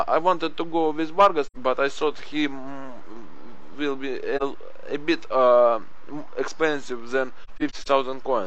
wanted to go with Vargas but I thought he mm, will be a, a bit expensive than 50,000 coins